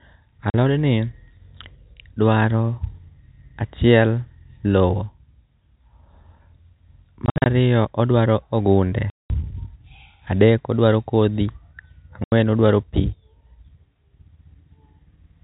, alodni dwaro: achiel lowo, marariyo odwaro ogunde, adek odwaro kothi, angwen odwaro pi,